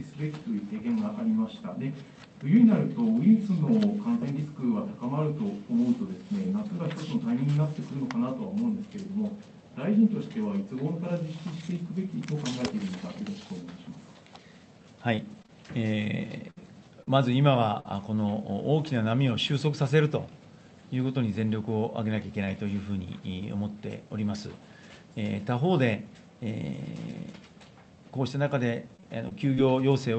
施すべきという提言がありました。で冬になるとウイルスの感染リスクは高まると思うとです、ね、夏が一つのタイミングになってくるのかなとは思うんですけれども、大臣としてはいつ頃から実施していくべきと考えているのか、よろしくお願いします。はいえーまず今はこの大きな波を収束させるということに全力を挙げなきゃいけないというふうに思っております。え他方で、えこうした中で休業要請を